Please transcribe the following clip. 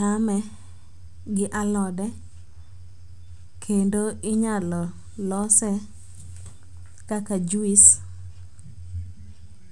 chame gi alode kendo inyalo lose kaka juis